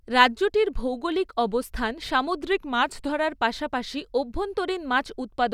রাজ্যটির ভৌগোলিক অবস্থান সামুদ্রিক মাছ ধরার পাশাপাশি অভ্যন্তরীণ মাছ উৎপাদনেরও